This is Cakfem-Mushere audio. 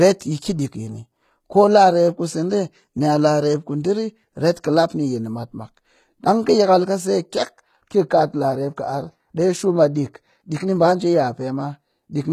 ret yi ki ɗik yini ko larep kuseɗe ni a larep ku ɗire ret kɨ lap ni yi nimat mak. Ɗang kɨ yakal se kyek kɨ kat larep kɨ arr ɗe shum a ɗik, ɗik ni ɓaa njii yape ma, ɗik